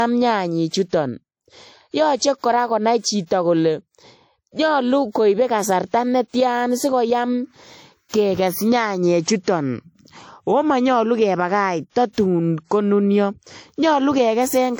nyanyichuton, yoche konai chito koraa kole nyolu koibe kasarta netian sikyaam kekes nyanyichuton oo monyolu kebakach totun konunio nyolu kekes en